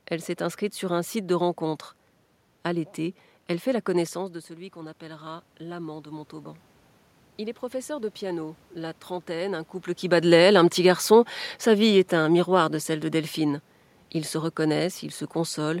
Elle s'est inscrite sur un site de rencontre. À l'été, elle fait la connaissance de celui qu'on appellera l'amant de Montauban. Il est professeur de piano, la trentaine, un couple qui bat de l'aile, un petit garçon. Sa vie est un miroir de celle de Delphine. Ils se reconnaissent, ils se consolent,